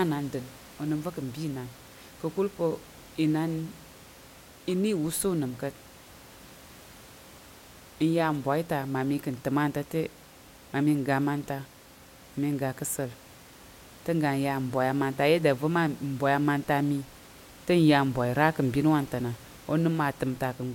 nnanandər onəm vo a ng bi inan ka kul pa inan ina iwuswa unem kat. Ng ya ngbwai ta ma mə kən təm wan to tə, ma mə kən ga amanta, ma mə ga ká səl tə ng ga ya ngbwai amanto a ya da vo "man" ngbwai amanta mə tə ngya ngbwai ra kən ngbin wantana. Onəm ma təm ta kən